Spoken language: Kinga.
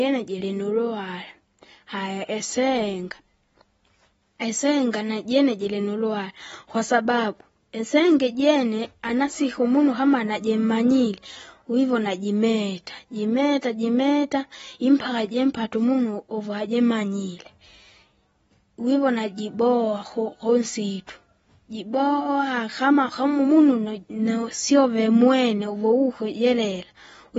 jilinuluhara, haya esenga, esenga najene jilinuluhara, kwasababu, esenga ijene anasiku umunu kama kama najimmanyire, wivona jimeeta, jimeta jimeta! impaka jimpata umunu uvu ajimanyire. Wivona jiboha ku- kunsitu, jibowa kama kama umununu niusyove imwene uvuukwe jerera,